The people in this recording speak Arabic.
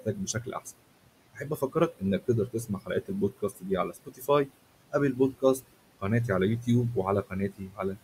بشكل أحسن أحب أفكرك إنك تقدر تسمع حلقات البودكاست دي على سبوتيفاي أبل بودكاست قناتي على يوتيوب وعلى قناتي على